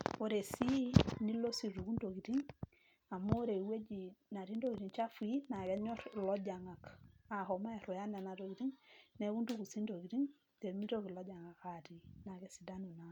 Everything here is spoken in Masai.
. Ore sii nilo aituku intokitin amu ore ewueji netii intopkitin chafui naa kenyor ilojongak ahom airuya nena tokitin , neeku intuku sii intokitin pemitoki ilojingak atii naa kesidanu inakata